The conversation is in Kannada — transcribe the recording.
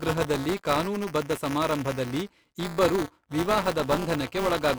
ವೇಶ್ಯಾಗೃಹದಲ್ಲಿ ಕಾನೂನುಬದ್ಧ ಸಮಾರಂಭದಲ್ಲಿ ಇಬ್ಬರೂ ವಿವಾಹದ ಬಂಧನಕ್ಕೆ